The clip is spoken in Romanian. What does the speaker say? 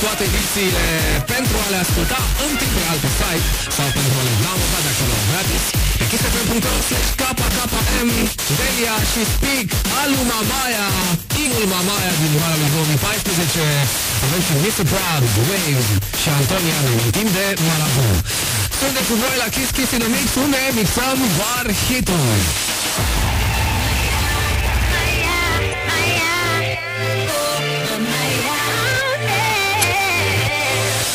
toate edițiile pentru a le asculta în timp real pe site sau pentru a le downloada de acolo gratis. Echisfm.ro slash KKM, Delia și Speak, Alu Mamaia, Imul Mamaia din lui 2014. Avem și Mr. Proud, Waves și Antonia în timp de Sunt Suntem cu voi la Kiss Kiss in the Mix, unde mixăm var hit-uri.